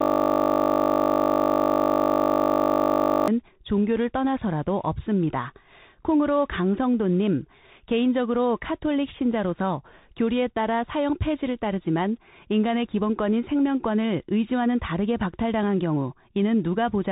합법적으로 권리는 종교를 떠나서라도 없습니다. 콩으로 강성도님, 개인적으로 카톨릭 신자로서 교리에 따라 사형 폐지를 따르지만 인간의 기본권인 생명권을 의지와는 다르게 박탈당한 경우 이는 누가